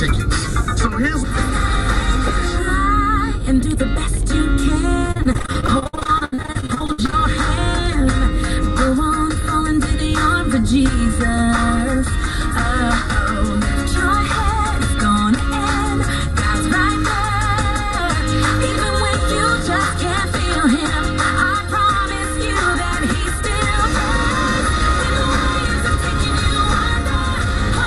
tickets. So here's. Try and do the best you can. Hold on and let hold your hand. Go on, fall into the arms of Jesus.